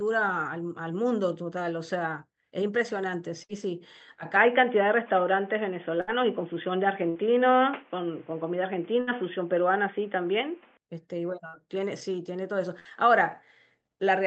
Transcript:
cultura al, al mundo total, o sea, es impresionante, sí, sí. Acá hay cantidad de restaurantes venezolanos y con fusión de argentinos, con, con comida argentina, fusión peruana, sí, también. Este, y bueno, tiene, sí, tiene todo eso. Ahora, la